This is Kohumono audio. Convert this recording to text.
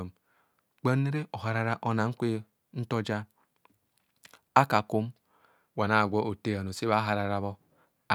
Kpam rere, oharara onang kwe nta oja akaaku m gwan agwo othee hehan ose bhaharara bho